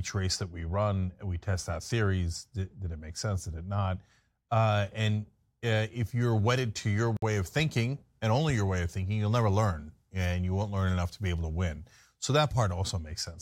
each race that we run. We test out theories. Did, did it make sense? Did it not? Uh, and uh, if you're wedded to your way of thinking and only your way of thinking, you'll never learn and you won't learn enough to be able to win. So that part also makes sense.